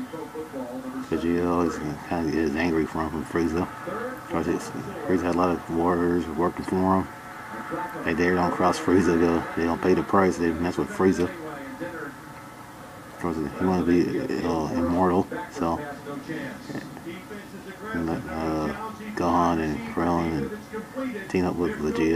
because you always kind of get angry from from Frieza. Because Frieza had a lot of warriors working for him. They dare don't cross Frieza. Go, they don't pay the price. They mess with Frieza. Because he want to be uh, immortal. So, and, uh, Gohan and Krillin and team up with Vegeta,